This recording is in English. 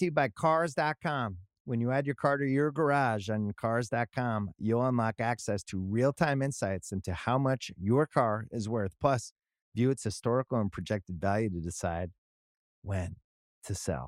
to you by Cars.com. When you add your car to your garage on Cars.com, you'll unlock access to real time insights into how much your car is worth. Plus, view its historical and projected value to decide when to sell.